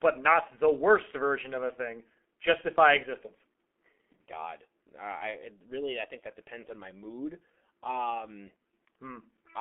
but not the worst version of a thing, justify existence? God, uh, I really I think that depends on my mood. Um, hmm.